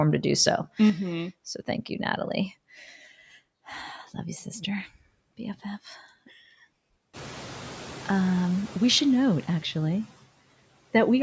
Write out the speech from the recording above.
to do so mm-hmm. so thank you natalie love you, sister. BFF. Um, we should note, actually, that we